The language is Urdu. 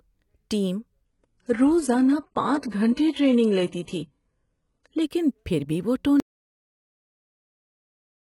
ٹیم روزانہ پانچ گھنٹے ٹریننگ لیتی تھی لیکن پھر بھی وہ ٹورنامنٹ